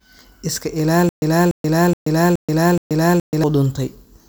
Iska ilaali qudhuntay.